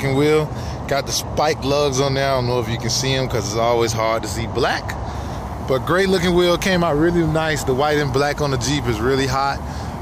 wheel. Got the spike lugs on there. I don't know if you can see them because it's always hard to see black. But great looking wheel came out really nice. The white and black on the Jeep is really hot,